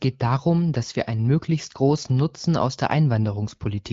geht darum, dass wir einen möglichst großen Nutzen aus der Einwanderungspolitik